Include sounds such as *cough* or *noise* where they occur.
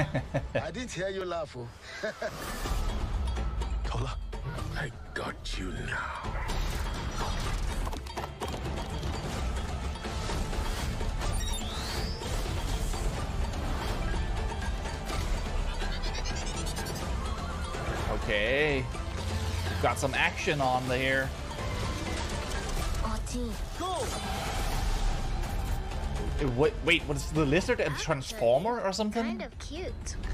did hear you laugh. Oh. *laughs* I got you now. Okay. we've Got some action on there. Go! Uh, wait, wait, what is the lizard and transformer or something? Kind of cute.